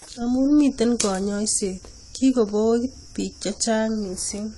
Amu mitei kanyoiset kikoboit biik che chang' misng